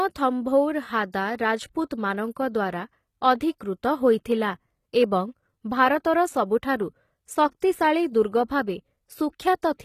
ରଣଥମ୍ଭୌର୍‌ ହାଦା ରାଜ୍‌ପୁତ୍‌ମାନଙ୍କ ଦ୍ୱାରା ଅଧିକୃତ ହୋଇଥିଲା ଏବଂ ଭାରତର ସବୁଠାରୁ ଶକ୍ତିଶାଳୀ ଦୁର୍ଗ ଭାବେ ସୁଖ୍ୟାତ